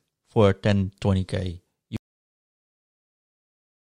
for 10, 20k, you